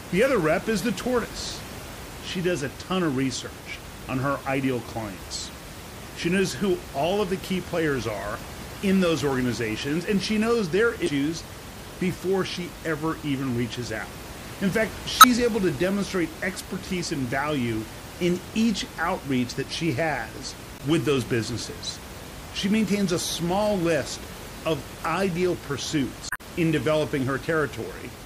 The other rep is the tortoise. She does a ton of research on her ideal clients. She knows who all of the key players are in those organizations, and she knows their issues before she ever even reaches out. In fact, she's able to demonstrate expertise and value in each outreach that she has with those businesses. She maintains a small list of ideal pursuits in developing her territory